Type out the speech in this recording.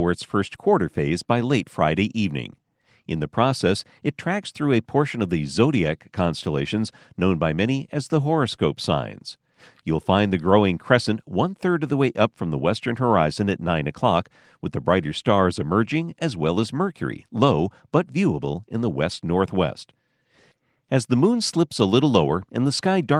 for its first quarter phase by late Friday evening. In the process, it tracks through a portion of the zodiac constellations known by many as the horoscope signs. You'll find the growing crescent one third of the way up from the western horizon at 9 o'clock, with the brighter stars emerging as well as Mercury, low but viewable in the west northwest. As the moon slips a little lower and the sky